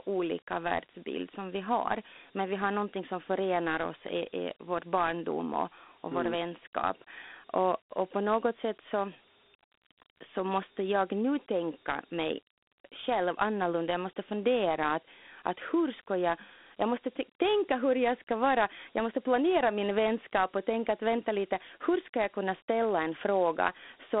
olika världsbild som vi har. Men vi har någonting som förenar oss i, i vår barndom och, och vår mm. vänskap. Och, och på något sätt så, så måste jag nu tänka mig själv annorlunda. Jag måste fundera att, att hur ska jag... Jag måste tänka hur jag ska vara. Jag måste planera min vänskap och tänka att vänta lite. Hur ska jag kunna ställa en fråga så